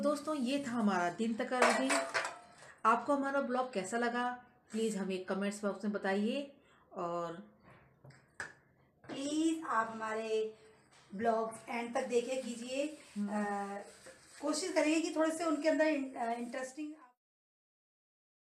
दोस्तों ये था हमारा दिन तक का आपको हमारा ब्लॉग कैसा लगा प्लीज़ हमें कमेंट्स बॉक्स में बताइए और प्लीज़ आप हमारे ब्लॉग एंड तक देखे कीजिए हम्म। कोशिश करिए कि थोड़े से उनके अंदर इंटरेस्टिंग आपको लगे वो मतलब